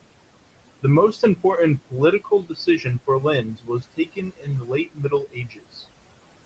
The most important political decision for Linz was taken in the late Middle Ages.